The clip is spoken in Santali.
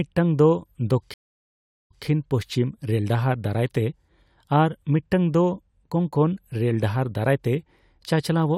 ᱢᱤᱫᱴᱟᱝ ᱫᱚ ᱫᱚᱠᱠᱷᱤᱱ ᱯᱩᱪᱷᱤᱢ ᱨᱮᱞᱰᱟᱦᱟᱨ ᱫᱟᱨᱟᱭᱛᱮ ᱟᱨ ᱢᱤᱫᱴᱟᱝ ᱫᱚ ᱠᱳᱝᱠᱚᱱ ᱨᱮᱞᱰᱟᱦᱟᱨ ᱫᱟᱨᱟᱭ ᱛᱮ ᱪᱟᱪᱞᱟᱣᱚᱜ